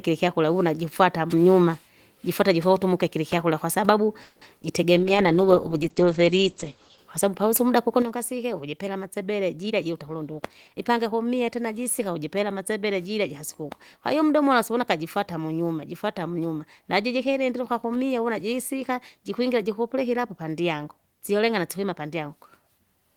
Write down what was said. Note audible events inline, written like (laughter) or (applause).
ikyakura vuna jifwata mnyuma, jifwata jifo utumuke kira ikyakura kwasababu! jitegemeana nuwe uvujichoveritse, kwasabu pavusi umuda kukuno ngasike ukujipela amatsebele jirya jiuta kulundu ukwa, ipange kumwe tena jisika kujipela amasebele jirya jihasikuka (noise) kwahiyo umuda umola sikuna akajifwata munyuma jifwata munyuma, najiji kilindira ukwakumie wuna jisika, jikwingira jikupulikira apo pandyango syolingana sikwima pandyango.